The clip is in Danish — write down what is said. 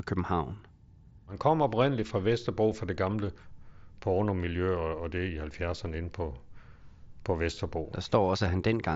København. Han kom oprindeligt fra Vesterbro, fra det gamle pornomiljø, og det i 70'erne inde på, på Vesterbro. Der står også, at han dengang